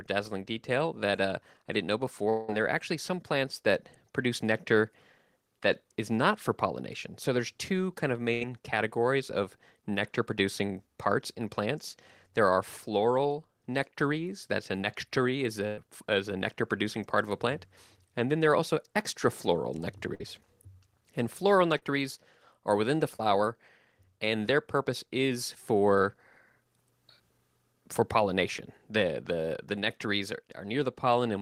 dazzling detail that uh, I didn't know before. And there are actually some plants that produce nectar that is not for pollination. So there's two kind of main categories of nectar producing parts in plants. There are floral nectaries. That's a nectary is a is a nectar producing part of a plant. And then there are also extrafloral nectaries. And floral nectaries are within the flower and their purpose is for for pollination. The the the nectaries are, are near the pollen, and